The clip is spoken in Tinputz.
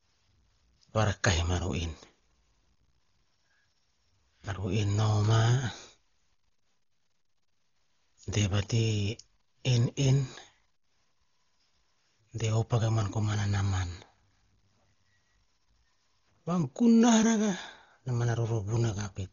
varakah e mah ru'in. A ru'en noma, deh vati en en, deh hop akah noman komana naman, van ku nah ragah, naman a ruruvun rakah pet.